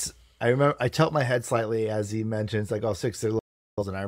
I remember I tilt my head slightly as he mentions like, all 6 they're little and I